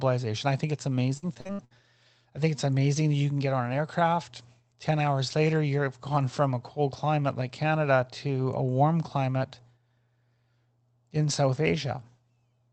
globalization. I think it's an amazing thing. I think it's amazing that you can get on an aircraft. 10 hours later, you've gone from a cold climate like Canada to a warm climate in South Asia